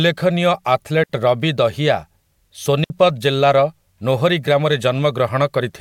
ଉଲ୍ଲେଖନୀୟ ଆଥଲେଟ୍ ରବି ଦହିଆ ସୋନିପତ ଜିଲ୍ଲାର ନାହରୀ ଗ୍ରାମରେ ଜନ୍ମଗ୍ରହଣ କରିଥିଲେ